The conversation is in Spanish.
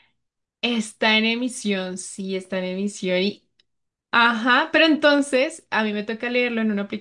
Está en emisión, sí, está en emisión. Y Ajá, pero entonces a mí me toca leerlo en una